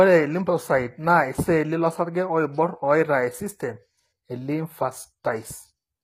Ore iLymphocytes, naa iceelli losarge oibor oitaa esystem elymphatice.